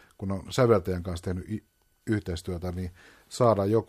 kun on säveltäjän kanssa tehnyt i- yhteistyötä, niin saada joku